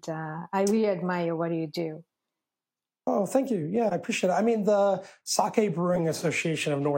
uh, I really admire what you do. Oh, thank you. Yeah, I appreciate it. I mean, the Sake Brewing Association of North